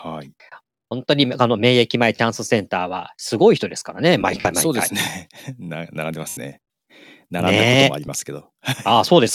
うん、はい。本当にあの免疫前チャンスセンターはすごい人ですからね、毎回毎回。そうですね。並んでますね。並んだこともありますけど。ね、ああ、そうです